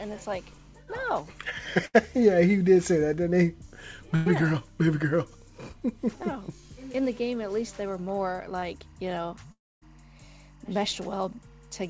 And it's like, no. yeah, he did say that, didn't he? Baby yeah. girl, baby girl. no. In the game, at least they were more like you know, meshed well together,